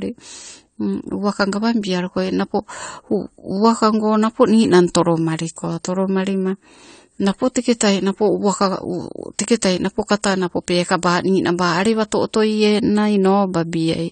tewaa gawangko, eng napo teketai te wau alabila teng napo tee peekaba tee saa ambilla nigi pabiai. Nigi pabiainna, nigipabila, peekaba kole kole abila eng, tewoo ka askenabaliai, eng nii nappo ah onoli awa owabilla niikang watee, kamme ali uwakagoitai, uwakamalilinoketai.